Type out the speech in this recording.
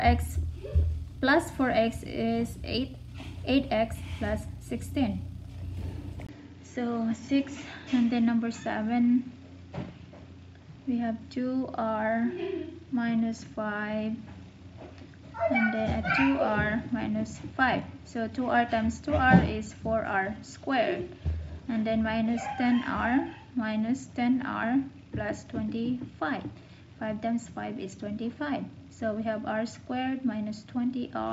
4x plus 4x is 8 8x plus 16 so 6 and then number 7 we have 2r minus 5 and then 2r minus 5 so 2r times 2r is 4r squared and then minus 10r minus 10r plus 25 5 times 5 is 25 so we have r squared minus 20r